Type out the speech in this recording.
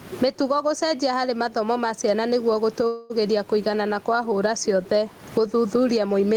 Mĩtugo gũcenjia harĩ mathomo ma ciana nĩguo gũtũgĩria kũiganana kwa hũra ciothe, gũthuthuria